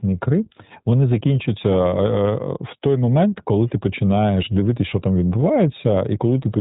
Крим вони закінчуються е, в той момент, коли ти починаєш дивитися, що там відбувається, і коли ти